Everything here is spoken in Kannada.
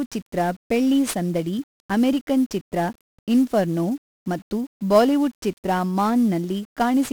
ಚಿತ್ರ, ಪೆಳ್ಲಿ ಸಂದಡಿ, ಅಮೇರಿಕನ್ ಚಿತ್ರ ಇನ್ಫರ್ನೋ ಮತ್ತು ಬಾಲಿವುಡ್ ಚಿತ್ರ ಮಾನ್ ನಲ್ಲಿ